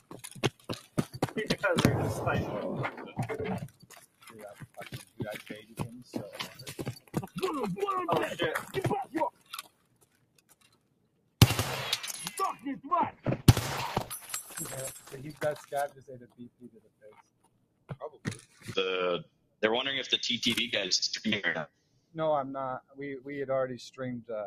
Keep the cover Dude, I baited him so hard. Oh shit. Сзади, тварь! He got scabbed just ate a BP to the face. Probably. The they're wondering if the TTV guys streaming or not. No, I'm not. We we had already streamed uh,